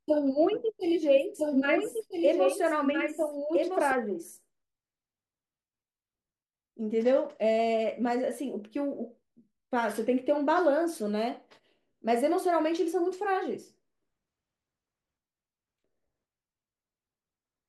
são muito inteligentes, mas emocionalmente são muito frágeis, entendeu? É, mas assim, o- porque o, o- pá, você tem que ter um balanço, né? Mas emocionalmente eles são muito frágeis.